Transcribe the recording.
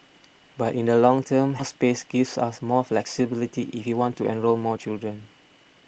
but in the long term space gives us more flexibility if we want to enrol more children